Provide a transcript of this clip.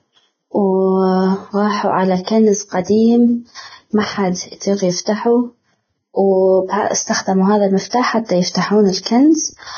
وغاحو على كنز قديم محد يطيق يفتحو واستخدمو هذا المفتاح حتى يفتحون الكنز